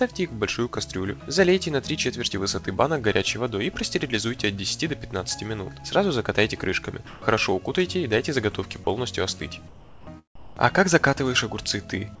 Поставьте их в большую кастрюлю. Залейте на 3 четверти высоты банок горячей водой и простерилизуйте от 10 до 15 минут. Сразу закатайте крышками. Хорошо укутайте и дайте заготовке полностью остыть. А как закатываешь огурцы ты?